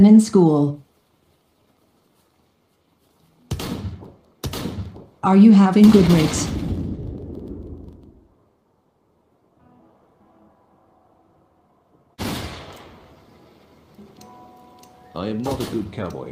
in school? Are you having good grades? I am not a good cowboy.